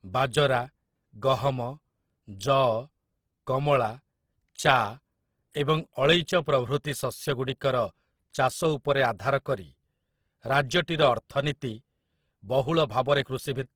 ବାଜରା, ଗହମ, ଯଅ, କମଳା, ଚା' ଏବଂ ଅଳେଇଚ ପ୍ରଭୃତି ଶସ୍ୟଗୁଡ଼ିକର ଚାଷ ଉପରେ ଆଧାରକରି, ରାଜ୍ୟଟିର ଅର୍ଥନୀତି ବହୁଳ ଭାବରେ କୃଷିଭିତ୍ତିକ